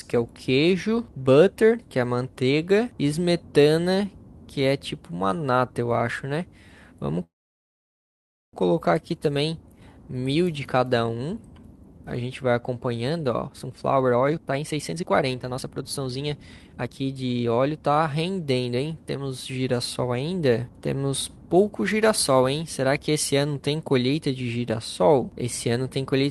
que é o queijo, butter, que é a manteiga, e smetana, que é tipo uma nata, eu acho, né? Vamos colocar aqui também mil de cada um. A gente vai acompanhando, ó, sunflower oil tá em 640, a nossa produçãozinha aqui de óleo tá rendendo, hein? Temos girassol ainda? Temos pouco girassol, hein? Será que esse ano tem colheita de girassol? Esse ano tem colheita